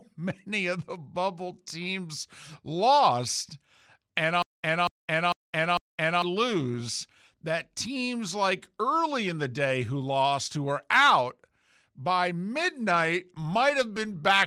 many of the bubble teams lost. And lose that teams like early in the day who lost, who are out, by midnight might have been back